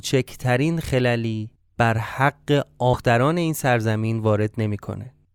کوچکترین خللی بر حق دختران این سرزمین وارد نمیکنه